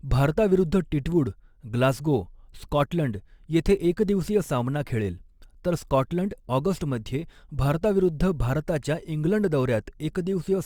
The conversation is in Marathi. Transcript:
भारताविरुद्ध टिटवूड, ग्लासगो, स्कॉटलंड येथे एकदिवसीय सामना खेळेल, तर स्कॉटलंड ऑगस्टमध्ये भारताविरुद्ध भारताच्या इंग्लंड दौऱ्यात एकदिवसीय